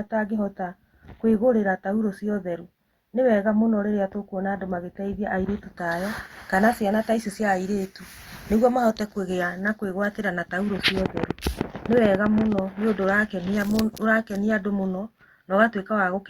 matangĩhota kwĩgũrĩra taurũ cia ũtheru, nĩ wega mũno rĩrĩa tũkwona andũ magĩteithia airĩtu taya kana ciana ta ici cia airĩtu nĩguo mahote kũgĩa na kwĩgwatĩra tauro cia ũtheru, nĩ wega mũno nĩ ũndũ ũrakenia andũ mũno na ũgatuĩka wa